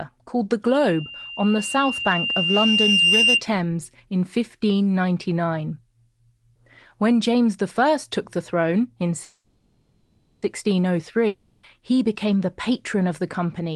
called the Globe on the south bank of London's River Thames in 1599. When James I took the throne in 1603, he became the patron of the company,